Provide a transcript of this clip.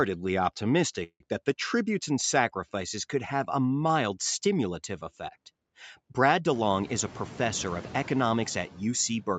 guardedly optimistic that the tributes and sacrifices could have a mild stimulative effect. Brad DeLong is a professor of economics at UC